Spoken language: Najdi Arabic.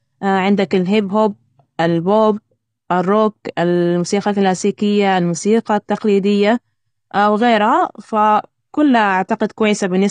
عندك الهيب هوب، البوب، الروك، الموسيقى كلاسيكية، الموسيقى التقليدية أو غيرها، فكلها أعتقد كويسة، بالنسبة